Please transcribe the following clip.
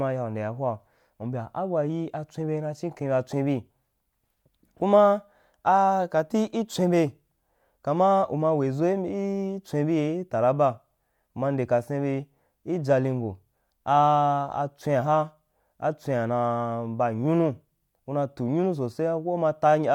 tau abua yi atswin be na chiken ba tswin bii kuma kati i tswin bube, kuma uma weʒo i tswin bui i taraba, uma nde kasin bi ijaliugo a a tswian ha atswina na ba anyuhu ko ma tachu